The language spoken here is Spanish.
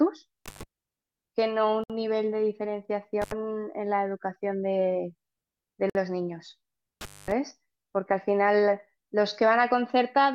que no un nivel de diferenciación en la educación de, de los niños, ¿sabes? Porque al final los que van a concertados,